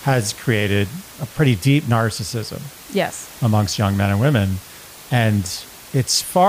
has created a pretty deep narcissism. Yes. Amongst young men and women, and it's far